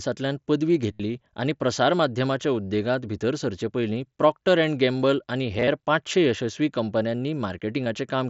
बिझनेसांतल्यान पदवी घेतली आनी प्रसारमाध्यमाच्या उद्येगांत भीतर सरचे पयलीं प्रॉक्टर अँड गॅम्बल आनी हेर पांचशें येसस्वी कंपन्यांनी मार्केटिंगांचें काम